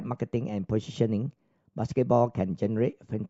marketing and positioning basketball can generate